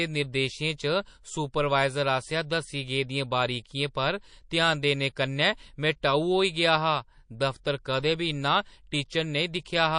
निर्देशें च सुपरवाइज़र आसेआ दस्सी गेदियें बरीकियें पर ध्यान देने कन्नै में टऊ होई गेआ हा। दफतर कदें बी इन्ना टिचन नेईं दिक्खेआ